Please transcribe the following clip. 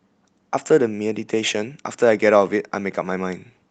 after the meditation after I get out of it I make up my mind